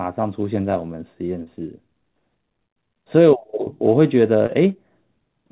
马上出现在我们实验室。所以我我会觉得，哎，